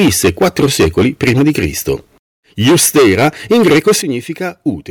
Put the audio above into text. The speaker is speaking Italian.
visse quattro secoli prima di Cristo. Iustera in greco significa utero